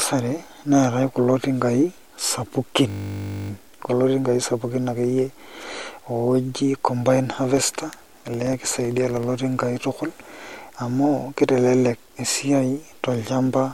enkesare neetai kulo tingai sapukin akeyie ooji combined harvester naa kisaidia kulo tingai tukul amu kitelelek esiai tolchamba